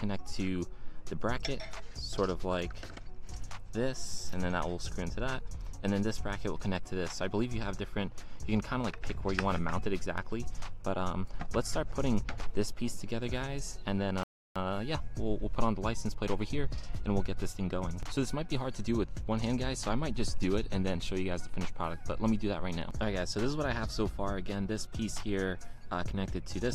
connect to the bracket, sort of like this, and then that will screw into that and then this bracket will connect to this. So I believe you have different, you can kind of like pick where you want to mount it exactly. But um, let's start putting this piece together, guys. And then, uh, yeah, we'll, we'll put on the license plate over here and we'll get this thing going. So this might be hard to do with one hand, guys. So I might just do it and then show you guys the finished product. But let me do that right now. All right, guys, so this is what I have so far. Again, this piece here uh, connected to this